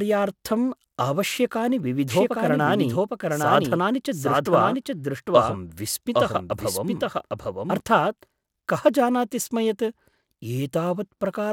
कृषिकार्यार्थम् आवश्यकानि विविधोपकरणानि, साधनानि च दृष्ट्वा अहं विस्मितः अभवम्। अर्थात् कः जानाति स्म यत् एतावत्प्रकारकाणि